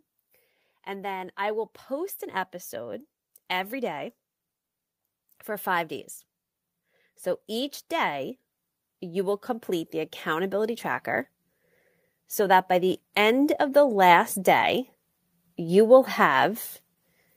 And then I will post an episode every day for five days. So each day you will complete the accountability tracker so that by the end of the last day, you will have